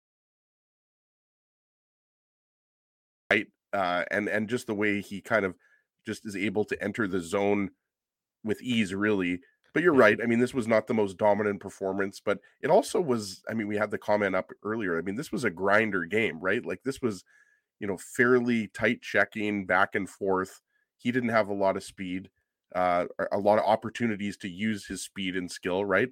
things tight, uh, and and just the way he kind of just is able to enter the zone with ease, really, but you're right. I mean, this was not the most dominant performance, but it also was. I mean, we had the comment up earlier. I mean, this was a grinder game, right? Like this was, you know, fairly tight checking back and forth. He didn't have a lot of speed, uh, a lot of opportunities to use his speed and skill, right?